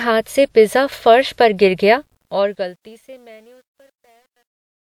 हाथ से पिज्जा फर्श पर गिरा दिया और गलती से मैंने उस पर पैर रख दिया